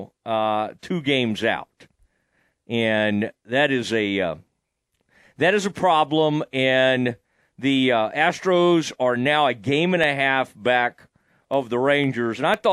uh, two games out, and that is a uh, that is a problem, and the uh, Astros are now a game and a half back of the Rangers. And I